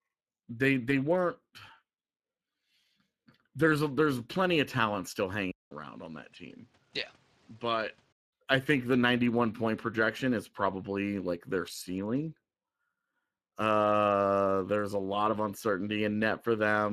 they they weren't there's a, there's plenty of talent still hanging around on that team. Yeah. But I think the 91 point projection is probably like their ceiling. Uh there's a lot of uncertainty in net for them,